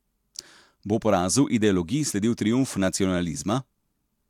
Bo porazu ideologij sledil triumf nacionalizma?